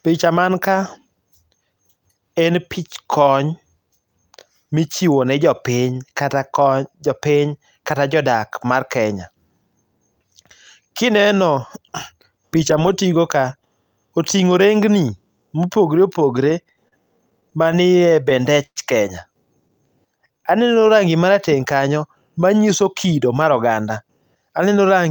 Picha man ka en pich kony michiwone jopiny kata kony jopiny kata jodak mar Kenya. Kineno picha motigo ka, oting'o rengni mopogore opogore manie bendech Kenya. aneno rangi marateng' kanyo manyiso kido mar oganda, aneno rangi